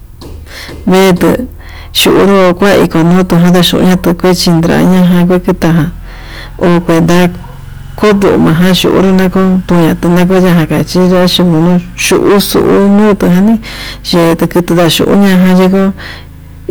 vetuu chunruu kua ikonutu tuña tuechi ndikin taña'a jan kueta ján ho kuenta yunrujan nako tuñaka nakoka chí, ye'e xunuu chuxuu nutujani ye'e kete ndanjuña ján yeko